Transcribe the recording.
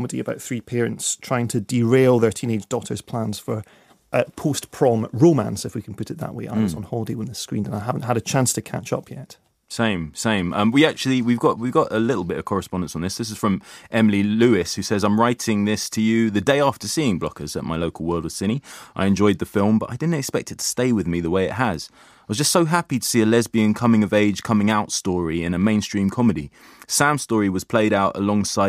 comedy about three parents trying to derail their teenage daughter's plans for a post prom romance, if we can put it that way. I mm. was hmm. on holiday when this screened, and I haven't had a chance to catch up yet. Same, same. Um, we actually we've got we've got a little bit of correspondence on this. This is from Emily Lewis, who says, "I'm writing this to you the day after seeing Blockers at my local World of Cine. I enjoyed the film, but I didn't expect it to stay with me the way it has." I was just so happy to see a lesbian coming of age, coming out story in a mainstream comedy. Sam's story was played out alongside